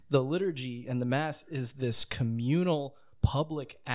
the liturgy and the mass is this communal public